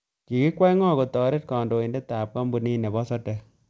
Kigikwei ngo kotoret kandoindetab kampunit nebo sodek